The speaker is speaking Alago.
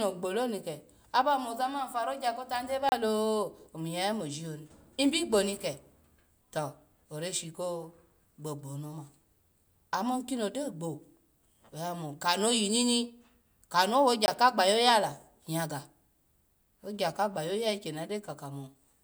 ogbolo ni ko aba moza ma paru ogya ko tade balo omu yaya moji oni, ny bi gboni ke to oreshi ko gbogbo oni oma, ama ki no gyo gbo, oya mo kano yinini, kano wo ogya ka gba yoyala nyya ga, ogya ka gba yoyaya ikyeni agyo mo